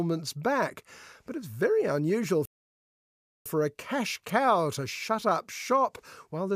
back. But it's very unusual for a cash cow to shut up shop while there's